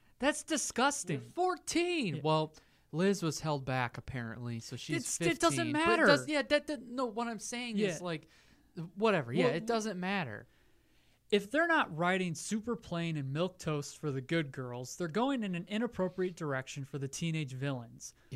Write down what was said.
that's disgusting You're 14 yeah. well Liz was held back apparently, so she's. It's, 15. It doesn't matter. It does, yeah, that, that, no. What I'm saying yeah. is like, whatever. Yeah, well, it doesn't matter. If they're not writing super plain and milk toast for the good girls, they're going in an inappropriate direction for the teenage villains.